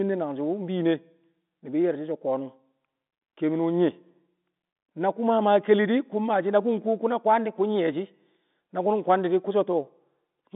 ne̱ nangji̱ wu̱ mbi̱i̱ne̱? Ni̱bi̱ nye̱r shi̱ so̱ ko̱nu̱n ke̱e̱mi̱n wu̱ nyi na ku̱ ma ma ke̱li̱ di̱ ku̱ maa shi̱ na ku̱ kuwo ku̱na kwaan di̱ ku̱ nyi̱ye̱ shi̱ na ku̱ kwandi̱ di̱ ku̱ so̱. to̱o̱